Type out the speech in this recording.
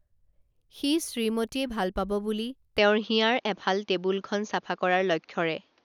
সি শ্ৰীমতীয়ে ভাল পাব বুলি তেওঁৰ হিয়াৰ এফাল টেবুলখন চাফা কৰাৰ লক্ষ্যৰে